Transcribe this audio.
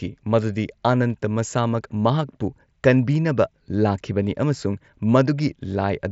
ꯃꯗꯨꯗꯤ ꯑꯅꯟꯇ ꯃꯁꯥꯃꯛ ꯃꯍꯥꯛꯄꯨ ꯀꯟꯕꯤꯅꯕ ꯂꯥꯛꯈꯤꯕꯅꯤ ꯑꯃꯁꯨꯡ ꯃꯗꯨꯒꯤ ꯂꯥꯏ